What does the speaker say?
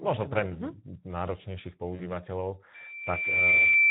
možno pre uh-huh. náročnejších používateľov, tak uh,